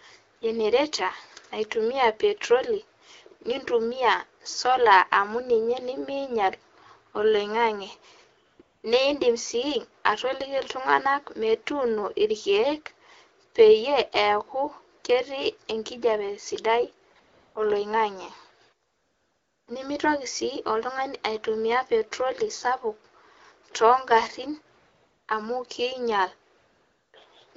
generator naitumiya petroli, nintumia solar amu ninye nimiinyial oloingange. Niindim sii atoliki iltunganak metuuni irkiek peyie eaku ketii enkijape sidai oloingange. Nimitoki sii oltungani aitumia petroli sapuk toonkarin amu kiinyial